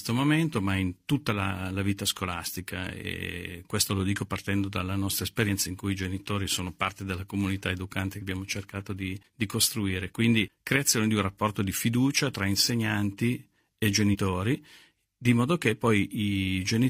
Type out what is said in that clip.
questo momento, ma in tutta la, la, vita scolastica e questo lo dico partendo dalla nostra esperienza in cui i genitori sono parte della comunità educante abbiamo cercato di, di costruire. Quindi creazione di un rapporto di fiducia tra insegnanti e genitori, di modo che poi i genitori